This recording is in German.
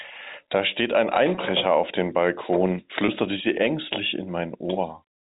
Da steht ein Einbrecher auf dem Balkon, flüsterte sie ängstlich in mein Ohr.